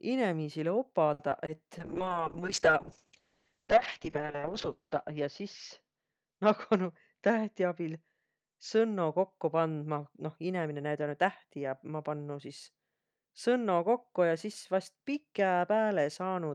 inemiisile opadaq, et ma mõista tähti pääle osutaq ja sis nakanuq tähti abil sõnno kokko pandma, noh, inemine näüdänüq tähti ja maq pandnuq sis sõnno kokko ja vast sis pikäpääle saanuq